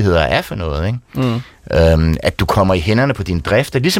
er for noget, ikke? Mm. Øhm, at du kommer i hænderne på din drift. ligesom